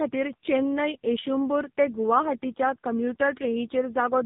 चेन्नई एषुंबूर ते गुवाहाटीच्या कम्युटर ट्रेनीचेर जागो